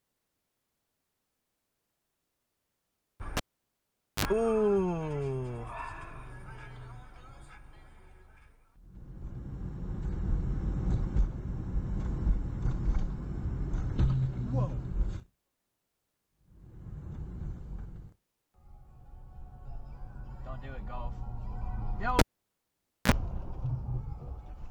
Ooh.